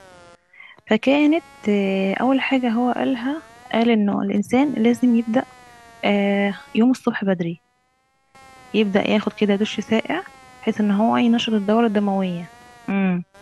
فكانت آه، اول حاجه هو قالها قال انه الانسان لازم يبدا آه، يوم الصبح بدري يبدا ياخد كده دش ساقع بحيث ان هو ينشط الدوره الدمويه